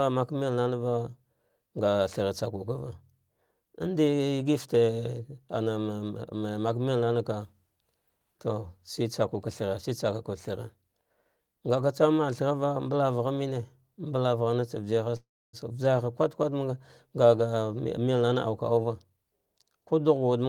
va maka melnava nga thara tsakukava indi yegifete maka melmane ka to shitsakuka thara shi tsakukathara ngaka tsong man thara va mbalav gha mun mbalav ah nats a virjir hazte vijarha kuta kute nga ga melnana auka auva ku dughaga wudemma